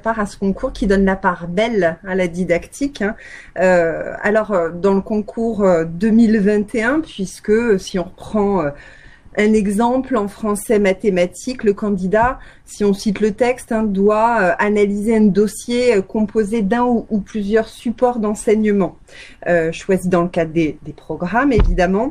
à ce concours qui donne la part belle à la didactique. Hein. Euh, alors dans le concours 2021, puisque si on reprend un exemple en français mathématique, le candidat, si on cite le texte, hein, doit analyser un dossier composé d'un ou, plusieurs supports d'enseignement, choisi dans le cadre des programmes évidemment.